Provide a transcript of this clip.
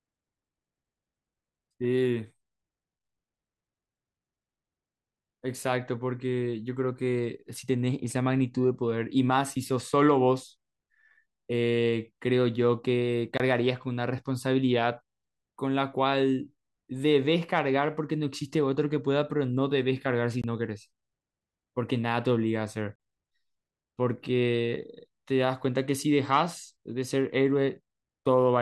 Sí, exacto, porque yo creo que si tenés esa magnitud de poder, y más si sos solo vos, eh, creo yo que cargarías con una responsabilidad con la cual debes cargar porque no existe otro que pueda, pero no debes cargar si no querés, porque nada te obliga a hacer. porque te das cuenta que si dejas de ser héroe, todo va